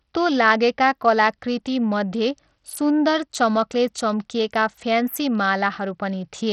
पत्तो लागेका कलाकृतिमध्ये सुन्दर चमकले चम्किएका फ्यान्सी मालाहरू पनि थिए।